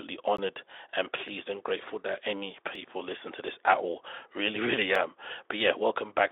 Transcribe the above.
honored and pleased and grateful that any people listen to this at all. Really, really am. But yeah, welcome back